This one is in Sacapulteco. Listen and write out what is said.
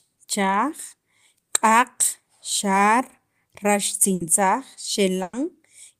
chaaj, q'aq', xaar, raxtzintzaj, xelan,